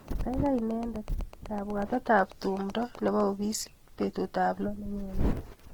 Kaikai indene kabwatetap tumdo nebo opisit betutap loo nenyone.